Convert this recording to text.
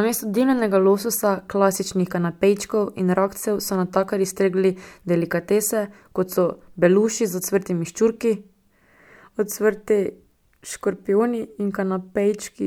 namesto dimljenega lososa, klasičnih kanapejčkov in rakcev so natakarji stregli delikatese, kot so beluši z ocvrtimi ščurki, ocvrti škorpijoni in kanapejčki